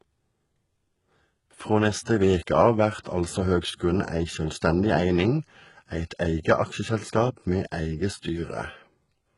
Frå neste veke av vert altså høgskulen ei sjølvstendig eining, eit eige aksjeselskap med eige styre.